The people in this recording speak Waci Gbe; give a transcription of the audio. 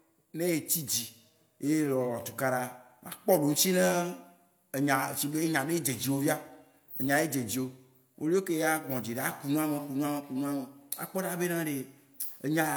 ne etsi dzi ye le wɔ tukaɖa, ma kpɔ ɖo ŋuti ne enya, sigbe enya ɖe ye dze dzi wò fia, enya ye dze dzi wò. Au lieu keye agbɔ dzi ɖɛ aku nua me, aku nua me, aku nua me, a kpɔɖa be na ɖe enya